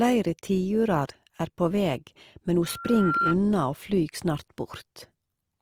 Fleire tiurar er på veg, men ho spring unna og flyg snart bort.